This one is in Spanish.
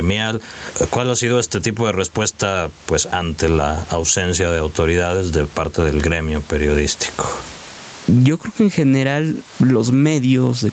gremial. ¿Cuál ha sido este tipo de respuesta pues ante la ausencia de autoridades de parte del gremio periodístico? Yo creo que en general los medios de